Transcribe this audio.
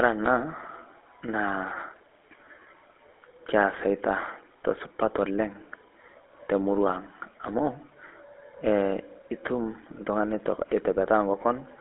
anaa naa kasaita tesupat oleng temurua aang amuu itum ltungana eitepetaa nkokon